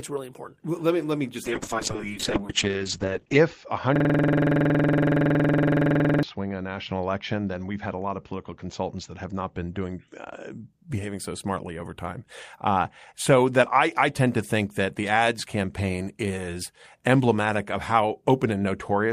it's really important. Well, let me, let me just amplify something you said, which is that if swing a national election, then we've had a lot of political consultants that have not been doing uh, behaving so smartly over time. Uh, so that I, I tend to think that the ads campaign is emblematic of how open and notorious